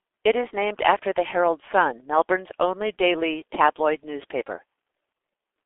It is named after the "Herald Sun", Melbourne's only daily tabloid newspaper.